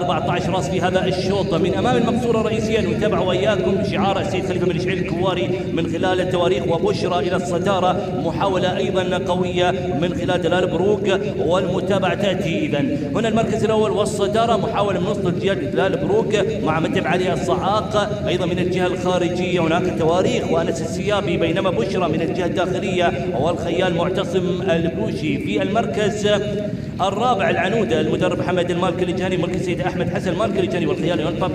14 راس في هذا الشوط من أمام المقصورة الرئيسية نتابع وإياكم شعار السيد خليفة بن شعيب الكواري من خلال التواريخ وبشرى إلى الصدارة محاولة أيضا قوية من خلال دلال بروك والمتابعة تأتي إذا هنا المركز الأول والصدارة محاولة من وسط الجهة دلال بروك مع متعب علي الصعاق أيضا من الجهة الخارجية هناك الصواريخ وأنس السيابي بينما بشرى من الجهة الداخلية والخيال معتصم البلوشي في المركز الرابع العنوده المدرب حمد المالكي الجاني مركز سيد احمد حسن المالكي الجاني والخيال يون